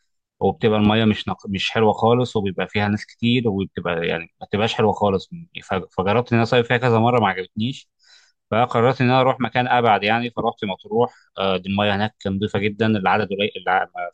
وبتبقى المية مش نق... مش حلوة خالص وبيبقى فيها ناس كتير وبتبقى يعني ما بتبقاش حلوة خالص ف... فجربت إن أنا أصيف فيها كذا مرة ما عجبتنيش فقررت إن أنا أروح مكان أبعد يعني فرحت مطروح آه، دي المية هناك نضيفة جدا العدد قليل الع- ما